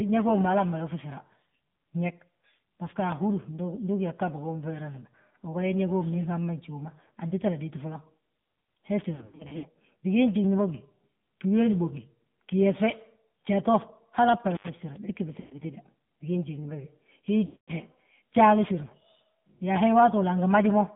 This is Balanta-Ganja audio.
ñég hommu halaama yoof sira. Ñég barso, ahúri, ndu ugí yaa ghabi gi, unferedi ma, uga yaa ñég hommu nhabma njuuma. Antitana dét folon, he siru, ñég he, bigii njiŋi béogi, giwéli bógi giyeŧe, jato halaa bbà bsire, bégi bisiri bitída. Bigii njiŋni bége, wii we jaala siru, yaa he waati wolo angi mad mo.